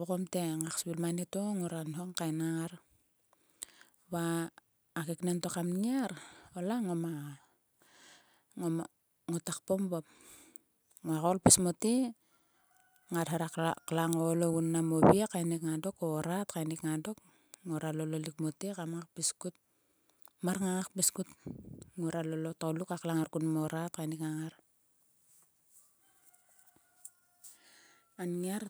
vokom te ngak svil ma nieto ngora nhong kaenngang ngar. Va a keknen to kan nngiar. ola ngom. ngoma. ngota kpom vop. Nguak koul pis mote. ngar hera klang o ool ogun mnam o vie kaenik nga dok o o rat kaenik nga dok. Ngora lolok rik mote kam ngau kpis kut mar ngak ngai kpis kut ngora lol o tgoluk kaelik kun mo rat kaenik ngang ngar. a nngiar